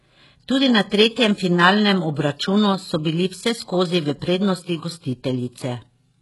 Tudi na tretjem finalnem obračunu so bili vseskozi v prednosti gostiteljice.